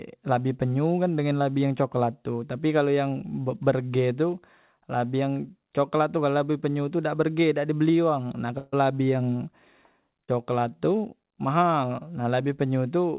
labi penyu kan dengan labi yang coklat tu tapi kalu yang berge tu labi yang coklat tu kalu labi penyu tu dak berge dak di beli wong nah men labi yang coklat tu mahal nah labi penyu tu